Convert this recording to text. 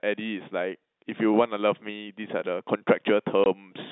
Eddie is like if you wanna love me these are the contractual terms